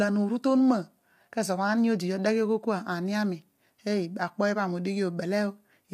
na oru to onuma kezo, bho ani odi odeghe oghol kua, ani okpo ibha bho aami udighi ku